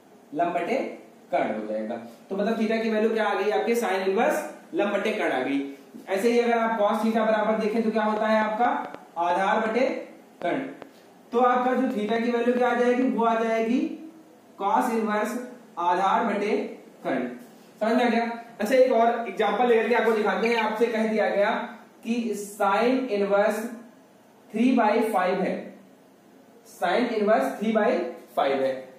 लंबटे कर्ण हो जाएगा तो मतलब थीटा की वैल्यू क्या आ गई आपके साइन इनवर्स लंबटे कर्ण आ गई ऐसे ही अगर आप कॉस थीटा बराबर देखें तो क्या होता है आपका आधार बटे कर्ण तो आपका जो थीटा की वैल्यू क्या आ जाएगी वो आ जाएगी कॉस इनवर्स आधार बटे करंट समझ में आ गया अच्छा एक और एग्जांपल लेकर के आपको दिखाते हैं आपसे कह दिया गया कि sine inverse three by five है sine inverse three by five है